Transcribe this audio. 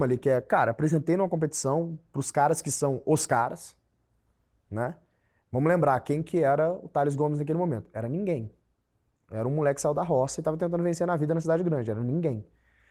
ali, que é, cara, apresentei numa competição pros caras que são os caras, né? Vamos lembrar, quem que era o Thales Gomes naquele momento? Era ninguém. Era um moleque que saiu da roça e estava tentando vencer na vida na cidade grande, era ninguém.